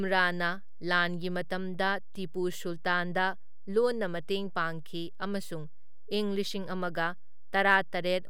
ꯎꯝꯔꯥꯅ ꯂꯥꯟꯒꯤ ꯃꯇꯝꯗ ꯇꯤꯄꯨ ꯁꯨꯜꯇꯥꯟꯗ ꯂꯣꯟꯅ ꯃꯇꯦꯡ ꯄꯥꯡꯈꯤ, ꯑꯃꯁꯨꯡ ꯏꯪ ꯂꯤꯁꯤꯡ ꯑꯃꯒ ꯇꯔꯥꯇꯔꯦꯠ